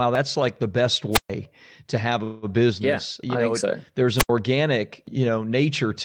that's like the best way to have business. Yeah, you know, I think so. there's organic you know nature